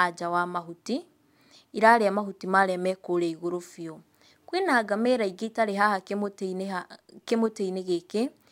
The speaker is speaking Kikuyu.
nja wa mahuti, irarĩa mahuti marĩa me kũrĩa igũrũ biũ. Kwĩna ngamĩra ingĩ itarĩ haha kĩmũtĩ-inĩ, kĩmũtĩ-inĩ gĩkĩ,